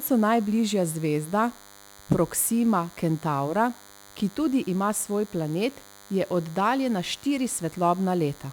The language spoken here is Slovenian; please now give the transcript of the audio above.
najbližja zvezda, Proksima Kentavra, ki tudi ima svoj planet, je oddaljena štiri svetlobna leta.